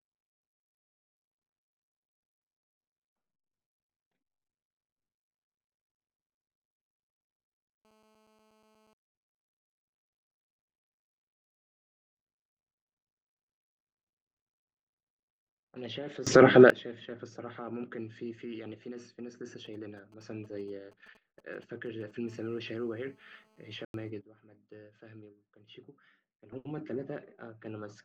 أنا شايف الصراحة لا شايف شايف الصراحة ممكن في في يعني في ناس في ناس لسه شايلينها مثلا زي فاكر فيلم سمير وشهير وبهير هشام ماجد واحمد فهمي وكان شيكو كان هما الثلاثه كانوا